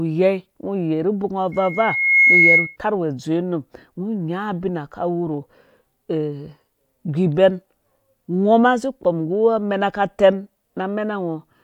uyɛi ngo yerhu bok nga avaa vaa nu uyɛi rhu tarh uwɛ dzowe num ngɔ nyango ubin kawu gubɛn ngɔ mazi kpɔm nggu amena ka tɛm na mena ngɔ